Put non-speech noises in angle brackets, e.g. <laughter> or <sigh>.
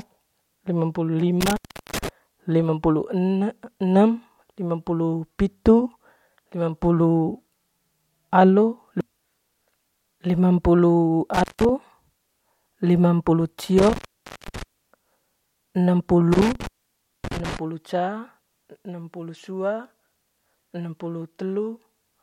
limampulu lima limampulu <unintelligible> enem limampulu pitu ampulu limampulu ciok enempulu enempulu ca enempulu sua enempulu